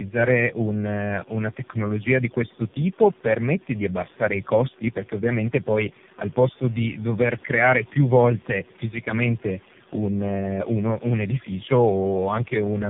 utilizzare un, una tecnologia di questo tipo permette di abbassare i costi? Perché ovviamente poi al posto di dover creare più volte fisicamente un, uno, un edificio o anche una